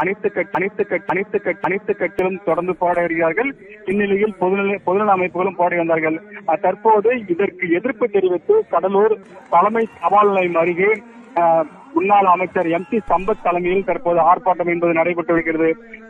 கட்சிகளும் தொடர்ந்து போராடி வருகிறார்கள் இந்நிலையில் பொதுநல அமைப்புகளும் போராடி வந்தார்கள் தற்போது இதற்கு எதிர்ப்பு தெரிவித்து கடலூர் தலைமை தபால் நிலையம் அருகே முன்னாள் அமைச்சர் எம் சி சம்பத் தலைமையில் தற்போது ஆர்ப்பாட்டம் என்பது நடைபெற்று வருகிறது